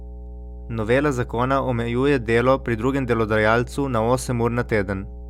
Novela zakona omejuje delo pri drugem delodajalcu na osem ur na teden.